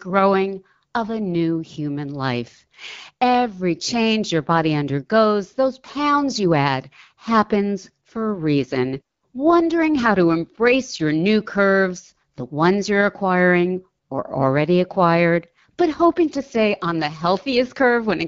growing of a new human life. Every change your body undergoes, those pounds you add, happens for a reason. Wondering how to embrace your new curves, the ones you're acquiring or already acquired, but hoping to stay on the healthiest curve when it